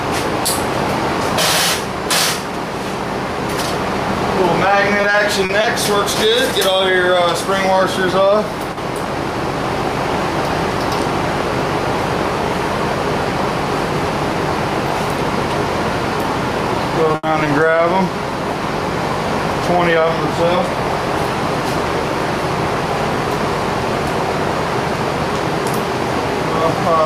action next works good. Get all your uh, spring washers off. Go around and grab them. 20 of them or Uh,